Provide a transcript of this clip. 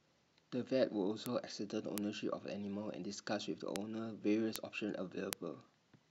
the vet would also ascertain ownership of animal and discuss with the owner various options available